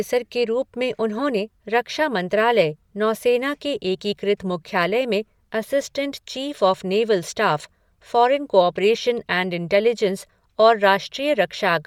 के रूप में उन्होंने रक्षा मंत्रालय, नौसेना के एकीकृत मुख्यालय में assistance chief of naval staff, foreign cooperation and intelligence और राष्ट्रीय रक्षा